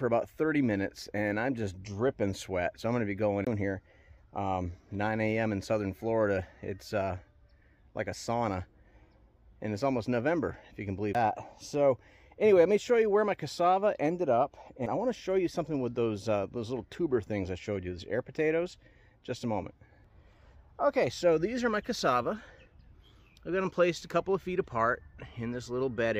for about 30 minutes and I'm just dripping sweat. So I'm gonna be going soon here um, 9 a.m. in southern Florida. It's uh, like a sauna. And it's almost November, if you can believe that. So anyway, let me show you where my cassava ended up. And I want to show you something with those, uh, those little tuber things I showed you, those air potatoes. Just a moment. Okay, so these are my cassava. I've got them placed a couple of feet apart in this little bed